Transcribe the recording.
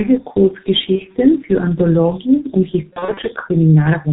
Kurzgeschichten für Anthologien und historische Kriminalromane.